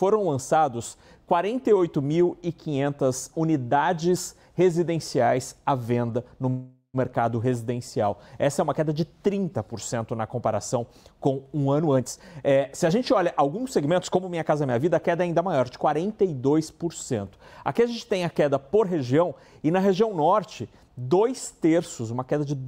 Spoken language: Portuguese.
foram lançados 48.500 unidades residenciais à venda no mercado residencial. Essa é uma queda de 30% na comparação com um ano antes. É, se a gente olha alguns segmentos, como Minha Casa Minha Vida, a queda é ainda maior, de 42%. Aqui a gente tem a queda por região. E na região norte, dois terços, uma queda de